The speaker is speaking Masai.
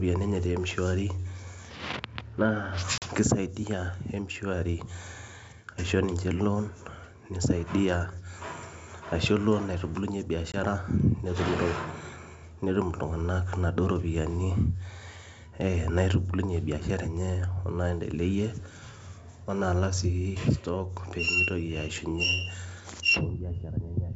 iropiyiani enye te mshwari naa kisaidia mshwari aisho ninche loan nisaidia aisho loan naitubulunyie cs]biashara netum iltung'anak inaduo ropiyiani eh naitubulunyie biashara enye onaendeleyie onaalak sii stock peemitoki aishunye tombiasharani